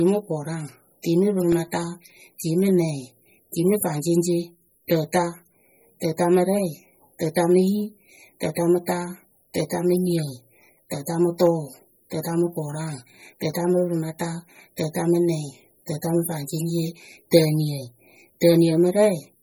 mɨ kʊra, tiyi mɨ pǝrɩmata, tiyi mɨ nɛŋ tiyi mɨ faŋceŋceŋ, tǝta. tǝta mɨ rɛŋ, tǝta mɨ yi, tǝta mɨ ta, tǝta mɨ niǝ, tǝta mɨ tʊʊ, tǝta mɨ kʊraŋ, tǝta mɨ pǝrɩmata, tǝta mɨ nɛŋ, tǝta mɨ faŋceŋceŋ. tiniǝ, tiniǝ mɨ rɛŋ,